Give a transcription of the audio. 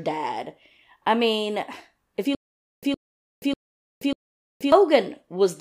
Dad. I mean, if you Logan was